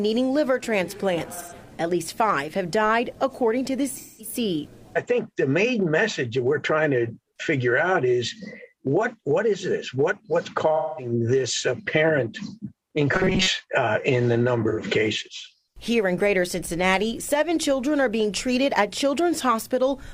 needing liver transplants. At least five have died, according to the CDC. I think the main message that we're trying to figure out is what what is this? What what's causing this apparent increase uh, in the number of cases? Here in Greater Cincinnati, seven children are being treated at Children's Hospital